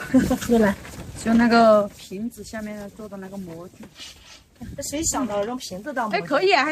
出 来，就那个瓶子下面做的那个模具，谁想到用瓶子当？哎，可以，还